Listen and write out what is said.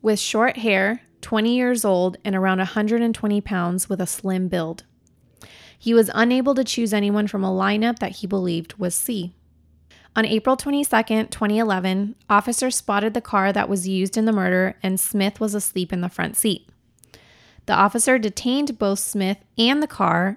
with short hair, 20 years old, and around 120 pounds with a slim build. He was unable to choose anyone from a lineup that he believed was C. On April 22, 2011, officers spotted the car that was used in the murder, and Smith was asleep in the front seat. The officer detained both Smith and the car,